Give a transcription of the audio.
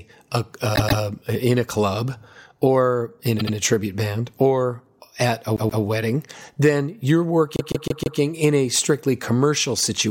a, in a club or in a tribute band or at a wedding, then you're working in a strictly commercial